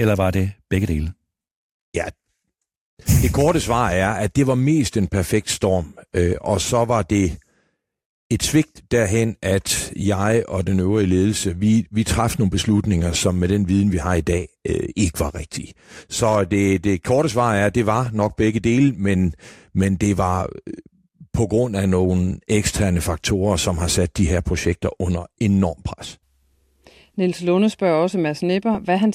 eller var det begge dele? Ja, det korte svar er, at det var mest en perfekt storm, øh, og så var det et svigt derhen, at jeg og den øvrige ledelse, vi, vi træffede nogle beslutninger, som med den viden, vi har i dag, øh, ikke var rigtige. Så det, det korte svar er, at det var nok begge dele, men, men det var øh, på grund af nogle eksterne faktorer, som har sat de her projekter under enorm pres. Niels Lunde spørger også Mads Nipper, hvad han